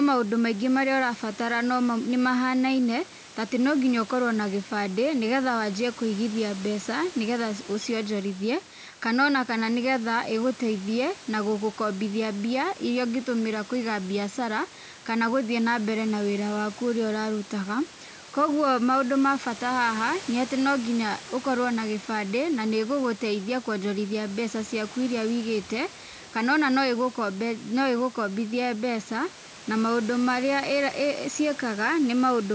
maũndũ marĩa marabatara nĩ mahanaine ta atĩ no nginya ũkorwo na gĩbandĩ nĩgetha wanjie kũigithia mbeca nĩgetha ũcionjorithie kana o na kana igũteithie na gũgũkombithia mbia irĩa ungĩtũmĩra kũiga biacara kana gũthiĩ na mbere na wĩra waku ũrĩa ũrarutaga. Kogwo maũndũ mabata haha nĩ atĩ no nginya ũkorwo na gĩbandĩ na nĩĩgũgũteithia kuonjorithia mbeca ciaku irĩa wĩigĩte kana o na no igũkombithie mbeca na maũndũ marĩa cĩĩkaga nĩ maũndũ